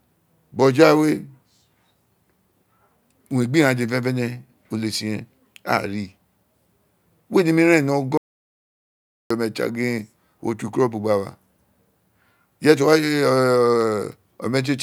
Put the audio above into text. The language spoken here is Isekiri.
boja we urun eju ghaan dede ren o lesin reen aa rii we nemi ren ni ogona meeta gin wo ti clubbi gha wa ireye to wa gege omatie